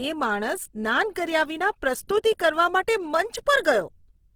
માણસ સ્નાન કર્યા વિના પ્રસ્તુતિ કરવા માટે મંચ પર ગયો.